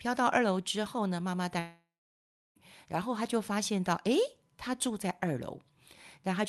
飘到二楼之后呢，妈妈当然后她就发现到，哎，她住在二楼，那她